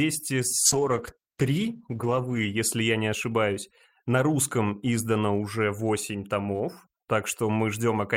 243 главы, если я не ошибаюсь. На русском издано уже 8 томов, так что мы ждем